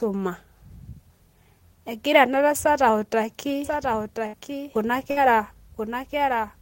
aisuma. egira ena tasat sitaki Kuna kera